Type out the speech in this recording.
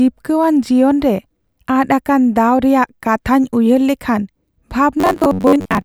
ᱡᱤᱯᱠᱟᱹᱣᱟᱱ ᱡᱤᱭᱚᱱᱨᱮ ᱟᱫ ᱟᱠᱟᱱ ᱫᱟᱣ ᱨᱮᱭᱟᱜ ᱠᱟᱛᱷᱟᱧ ᱩᱭᱦᱟᱹᱨ ᱞᱮᱠᱷᱟᱱ ᱵᱷᱟᱵᱽᱱᱟ ᱫᱚ ᱵᱟᱹᱧ